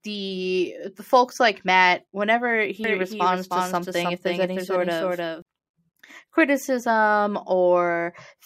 the the folks like Matt, whenever he responds to something, if there's any sort of criticism or